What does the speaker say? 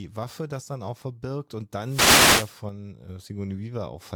Waffe das dann auch verbirgt und dann wird's ja von äh, Sigourney Weaver auch